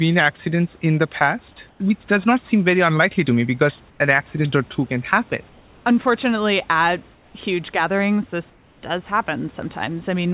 been accidents in the past, which does not seem very unlikely to me because an accident or two can happen. Unfortunately, at huge gatherings, this does happen sometimes. I mean,